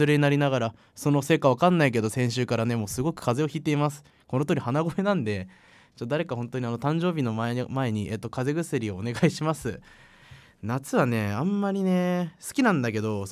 れになりながらそのせいかわかんないけど先週からねもうすごく風邪をひいていますこの通り鼻声なんでちょ誰か本当にあの誕生日の前に前に、えっと、風邪薬をお願いします夏はねあんまりね好きなんだけどそ